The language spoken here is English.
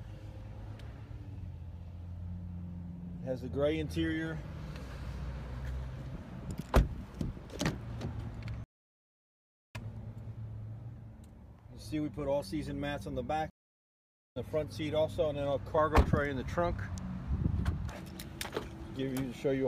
Has a gray interior. You see we put all season mats on the back. the front seat also and then a cargo tray in the trunk. Give you, show you